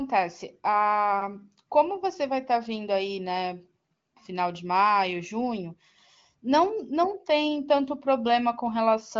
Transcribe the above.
acontece? Ah, como você vai estar vindo aí, né? Final de maio, junho, Não não tem tanto problema com relação